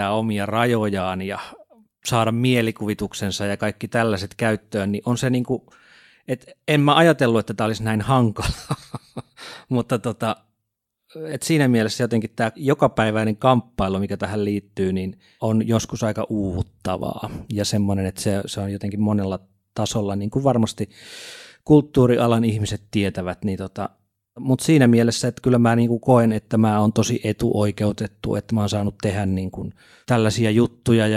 omia rajojaan ja saada mielikuvituksensa ja kaikki tällaiset käyttöön, niin on se niin kuin, että en mä ajatellut, että tämä olisi näin hankalaa, mutta tota, et siinä mielessä jotenkin tämä jokapäiväinen kamppailu, mikä tähän liittyy, niin on joskus aika uuvuttavaa ja semmoinen, että se, se on jotenkin monella tasolla, niin kuin varmasti kulttuurialan ihmiset tietävät, niin tota, mutta siinä mielessä, että kyllä mä niinku koen, että mä oon tosi etuoikeutettu, että mä oon saanut tehdä niinku tällaisia juttuja ja